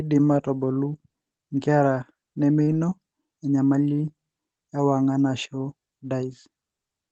kidim aitabolu nkeraa nemeino enyamali ewangan ashu dyes.